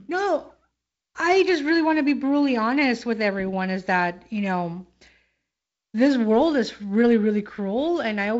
no, I just really want to be brutally honest with everyone is that, you know, this world is really, really cruel. And I